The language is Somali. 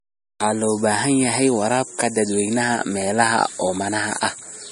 Waxaa loo baahan yahay waraabka dadweynaha meelaha oomanaha ah.